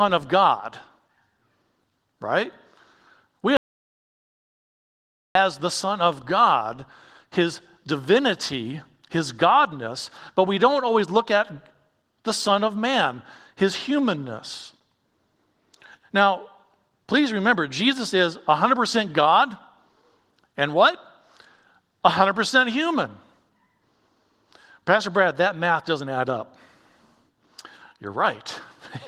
Son of God, right? We have as the Son of God, his divinity, his godness, but we don't always look at the Son of Man, his humanness. Now, please remember, Jesus is 100% God and what? 100% human. Pastor Brad, that math doesn't add up. You're right.